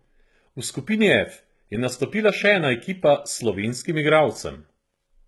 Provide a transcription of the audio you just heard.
V skupini F je nastopila še ena ekipa s slovenskim igralcem.